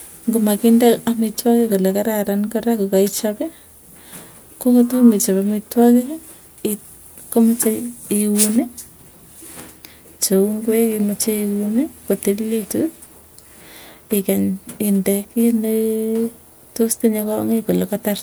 ngomakinde amitwogik ole kararan kora kokaichopi, ko kotomaichap amitwogiki, komeche iun, cheu ngwek imache iuni kotililitu. Ikany indee kiit netinye konyik kole kotarta